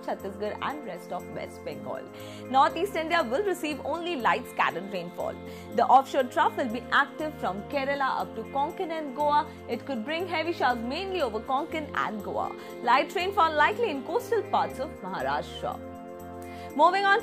Chhattisgarh and rest of West Bengal. Northeast India will receive only light scattered rainfall. The offshore trough will be active from Kerala up to Konkan and Goa. It could bring heavy showers mainly over Konkan and Goa. Light rainfall likely in in coastal parts of Maharashtra. Moving on